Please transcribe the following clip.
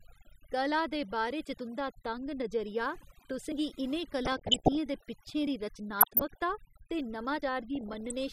कला दे बारे च तुं'दा तंग नजरिया तुसें गी इ'नें कलाकृतियें दे पिच्छें दी रचनात्मकता ते नमांचार गी मन्नने